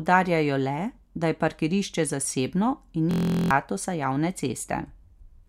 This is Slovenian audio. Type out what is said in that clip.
poudarjajo le, da je parkirišče zasebno in statusa javne ceste.